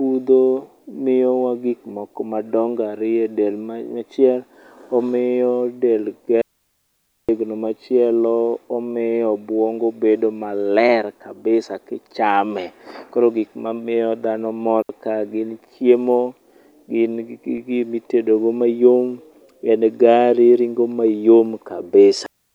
budho miyowa gik moko madongo ariyo edel, achiel omiyo del tegno, machielo omiyo obuongo bedo maler kabisa ka ichame. Koro gik mamiyo dhano mor kae gin chiemo gin gi gima itedogo chiemo mayom, en gari maringo mayom kabisa.